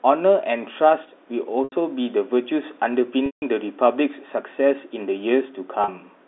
honour and trust will also be the virtues underpinning the Republic's success in the years to come